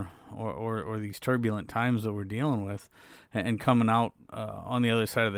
or, or, or these turbulent times that we're dealing with, and, and coming out uh, on the other side of the